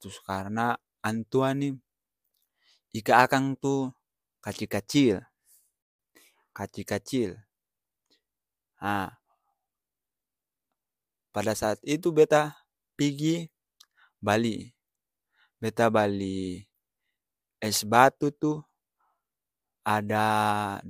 saratus-karna, antua ni ika akang tu kacil-kacil, kacil-kacil, aa pada saat itu beta pigi bali, beta bali es batu tu, ada